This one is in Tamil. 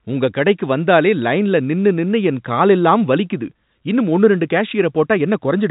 உங்க கடைக்கு வந்தாலே லைன்ல நின்னு நின்னு என் கால் எல்லாம் வலிக்குது, இன்னும் ஒன்னு ரெண்டு கேஷியர போட்டா என்ன